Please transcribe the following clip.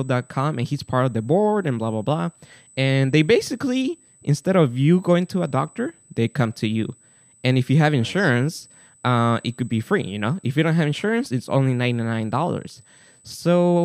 heal.com, and he's part of the board and blah blah blah. And they basically, instead of you going to a doctor, they come to you. And if you have insurance, uh, it could be free, you know. If you don't have insurance, it's only $99. So